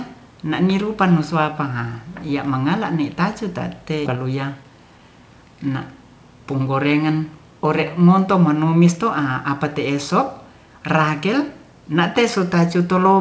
nani rupa no suappa ya mangala ne tacu ta te kokaluya na punggorengan ore monto manumis to apa te esok rakel na te so ta tu colo